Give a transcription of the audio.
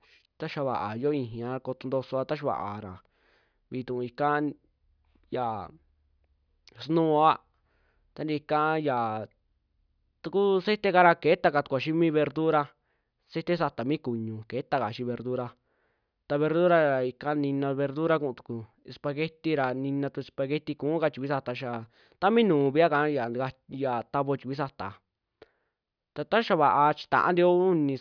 ta xaa va'a yioo ixiiya aa kotontosoa ta xaa vaara vituu ika, yaa sunuoaa taa ntii ikaya tukuu ceteeka ketakatulua xii mii verdura ceite sata mi kuñu, keeta kaa xii verdura, ta verdura ra ika xiina verdura kuutuku espagueti ra, nini tu espagueti ra ku'uka tikuii saata xata mi nuuviaka ntka iyaa tavao tikui saata ta taya vaa chitaantiyo uni